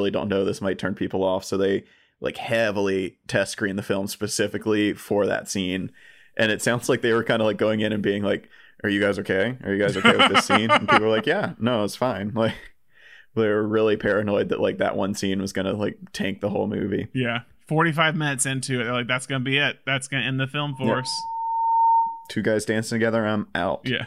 don't know. This might turn people off." So they like heavily test screen the film specifically for that scene and it sounds like they were kind of like going in and being like are you guys okay are you guys okay with this scene and people were like yeah no it's fine like they were really paranoid that like that one scene was gonna like tank the whole movie yeah 45 minutes into it they're like that's gonna be it that's gonna end the film for yep. us two guys dancing together i'm out yeah